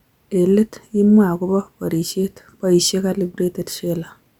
Eng let imwa akobo borishet ,boisie calibrated sheller